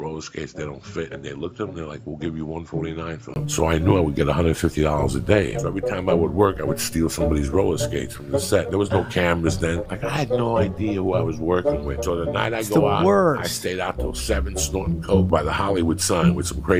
roller skates. They don't fit. And they looked at them. They're like, we'll give you 149 for them. So I knew I would get $150 a day. So every time I would work, I would steal somebody's roller roller skates from the set. There was no cameras then. Like I had no idea who I was working with. So the night I it's go out, worst. I stayed out till seven snorting coke by the Hollywood sign with some